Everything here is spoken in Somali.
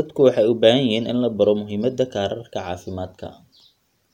Dadku waxay u baahan yihiin in la baro muhimadda kaararka caafimaadka.